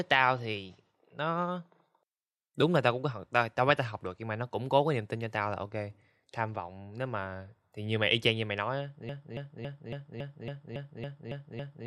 tao thì nó đúng là tao cũng có học tao tao mới tao học được nhưng mà nó cũng có cái niềm tin cho tao là ok tham vọng nếu mà thì như mày y chang như mày nói á nhưng